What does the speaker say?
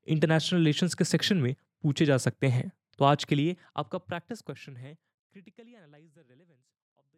international relation के section में पूछे जा सकते हैं तो आज के लिए आपका प्रैक्टिस क्वेश्चन है analyse the the of the